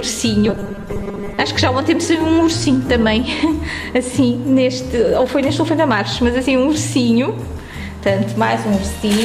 ursinho, acho que já ontem percebi um ursinho também, assim, neste, ou foi neste ou foi na Marcha, mas assim um ursinho, portanto, mais um ursinho,